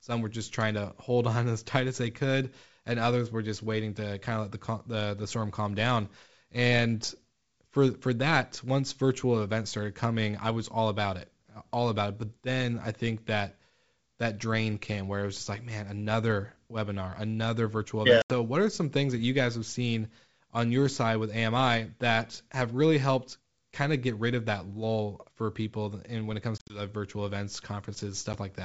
Some were just trying to hold on as tight as they could, and others were just waiting to kind of let the the, the storm calm down. And for for that, once virtual events started coming, I was all about it, all about it. But then I think that that drain came where it was just like, man, another webinar, another virtual yeah. event. So, what are some things that you guys have seen on your side with AMI that have really helped kind of get rid of that lull for people and when it comes to the virtual events, conferences, stuff like